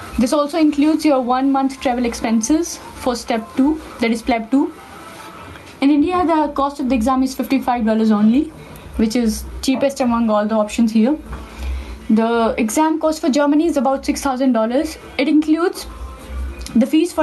This also includes your one month travel expenses for step 2, that is PLAB 2. In India, the cost of the exam is $55 only, which is cheapest among all the options here. The exam cost for Germany is about $6,000. It includes the fees for